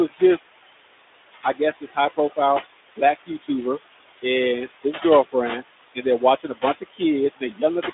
was just, I guess, this high profile black YouTuber and his girlfriend, and they're watching a bunch of kids and they're yelling at the